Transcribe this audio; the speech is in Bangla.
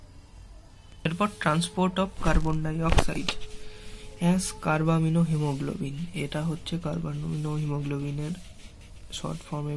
এরপর transport of carbon dioxide as carbamino haemoglobin এটা হচ্ছে কার্বামিনো হিমোগ্লোবিনের শর্ট ফর্ম